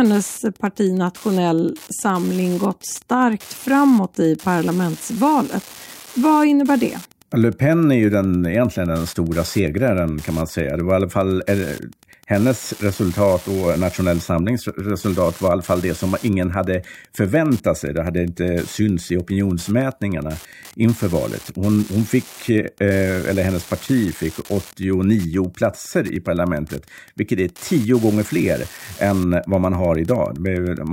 hennes parti Nationell Samling gått starkt framåt i parlamentsvalet. Vad innebär det? Le Pen är ju den, egentligen den stora segraren kan man säga. Det var i alla fall hennes resultat och Nationell Samlings resultat var i alla fall det som ingen hade förväntat sig. Det hade inte synts i opinionsmätningarna inför valet. Hon, hon fick, eh, eller hennes parti fick 89 platser i parlamentet, vilket är tio gånger fler än vad man har idag.